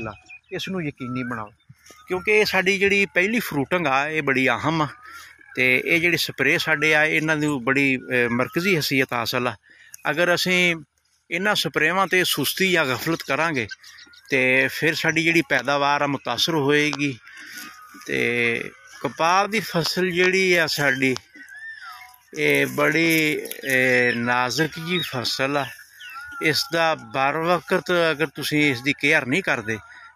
ਕਿੱਲਾ ਇਸ ਨੂੰ ਯਕੀਨੀ ਬਣਾਓ ਕਿਉਂਕਿ ਇਹ ਸਾਡੀ ਜਿਹੜੀ ਪਹਿਲੀ ਫਰੂਟਿੰਗ ਆ ਇਹ ਬੜੀ ਆਹਮ ਆ ਤੇ ਇਹ ਜਿਹੜੇ ਸਪਰੇਅ ਸਾਡੇ ਆ ਇਹਨਾਂ ਨੂੰ ਬੜੀ ਮਰਕਜ਼ੀ ਹਸੀਅਤ ਹਾਸਲ ਆ ਅਗਰ ਅਸੀਂ ਇਹਨਾਂ ਸਪਰੇਵਾਂ ਤੇ ਸੁਸਤੀ ਜਾਂ ਗਫਲਤ ਕਰਾਂਗੇ ਤੇ ਫਿਰ ਸਾਡੀ ਜਿਹੜੀ ਪੈਦਾਵਾਰ ਆ متاثر ਹੋਏਗੀ ਤੇ ਕਪਾਹ ਦੀ ਫਸਲ ਜਿਹੜੀ ਆ ਸਾਡੀ ਇਹ ਬੜੀ ਨਾਜ਼ੁਕ ਜੀ ਫਸਲ ਆ ਇਸ ਦਾ ਬਰ ਵਕਤ ਅਗਰ ਤੁਸੀਂ ਇਸ ਦੀ ਕੇਅਰ ਨਹੀਂ ਕਰਦੇ